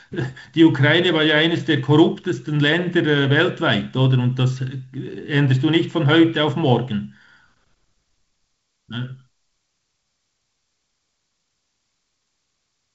die Ukraine war ja eines der korruptesten Länder, äh, weltweit, oder? Und das äh, änderst du nicht von heute auf morgen. Ne?